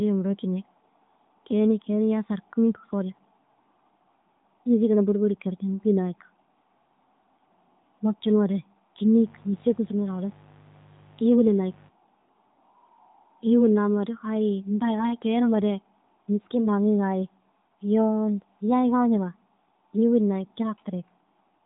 yoo ginna duro cuniig. Keyenii keyenii yeska sekkir cin tigisoore fî nayig wopciŋoore kînig neska kisimoore halas îyi wîna îyi wînamoore ai indoo ai keyenimare êskiri lanig ai iyoo yayiŋa nciŋa îyi wîna nayig curag tirig